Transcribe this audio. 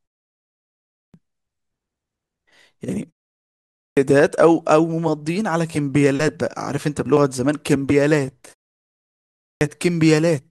يعني سيادات او او ممضيين على كمبيالات بقى عارف انت بلغة زمان كمبيالات شيكات كمبيالات